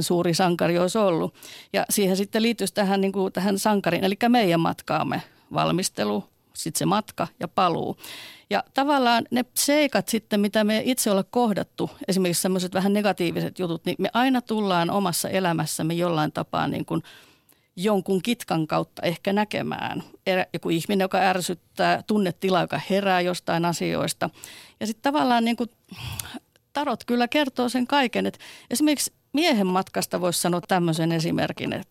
suuri sankari olisi ollut. Ja siihen sitten liittyisi tähän, niin kuin tähän sankarin, eli meidän matkaamme valmistelu, sitten se matka ja paluu. Ja tavallaan ne seikat sitten, mitä me itse olla kohdattu, esimerkiksi semmoiset vähän negatiiviset jutut, niin me aina tullaan omassa elämässämme jollain tapaa niin kuin jonkun kitkan kautta ehkä näkemään. Joku ihminen, joka ärsyttää, tunnetila, joka herää jostain asioista. Ja sitten tavallaan niin kuin tarot kyllä kertoo sen kaiken. Et esimerkiksi miehen matkasta voisi sanoa tämmöisen esimerkin, että